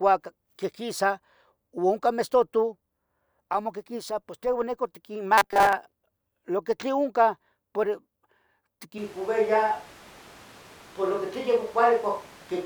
quihquisa u onca mestotu amo quihquisa pos tehoun neco tiquinmacah. lo que tlin uncan por, tiquincoviyah, por lo que tlin yehou cuali, cuah, qui